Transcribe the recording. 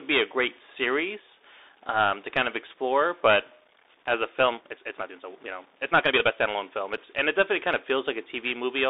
be a great series um, to kind of explore, but as a film, it's it's not doing so. You know, it's not going to be the best standalone film. It's and it definitely kind of feels like a TV movie